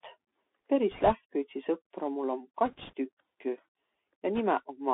peris lähküidsi sõpru mul om kats tükkü. Ja nimäq ommaq